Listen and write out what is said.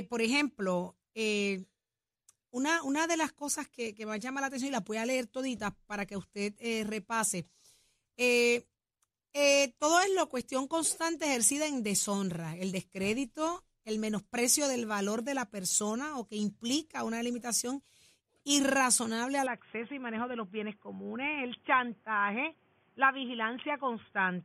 por ejemplo, eh, una, una de las cosas que, me llama la atención y la voy a leer todita para que usted eh, repase. todo es la cuestión constante ejercida en deshonra, el descrédito, el menosprecio del valor de la persona o que implica una limitación irrazonable al acceso y manejo de los bienes comunes, el chantaje, la vigilancia constante,